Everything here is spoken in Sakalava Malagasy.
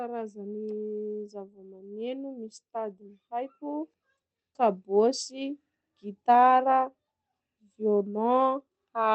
Karazagny zava-maneno misy tadiny haiko: kabôsy, gitara, violon,